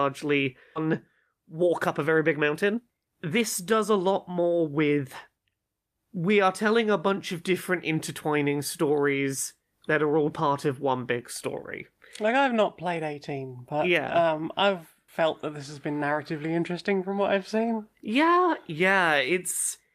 largely one walk up a very big mountain. This does a lot more with. We are telling a bunch of different intertwining stories that are all part of one big story. Like, I've not played 18, but yeah. Um, I've felt that this has been narratively interesting from what I've seen. Yeah, yeah. It's.